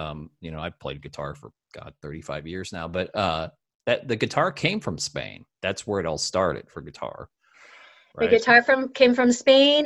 Um, you know, I've played guitar for God, 35 years now, but uh that the guitar came from Spain. That's where it all started for guitar. Right? The guitar from came from Spain